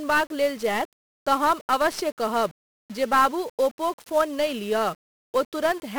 किनबाक लेल जायत तँ हम अवश्य कहब जे बाबू ओप्पोक फोन नहि लिअ, ओ तुरन्त